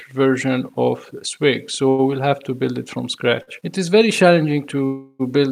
version of Swig, so we'll have to build it from scratch. It is very challenging to build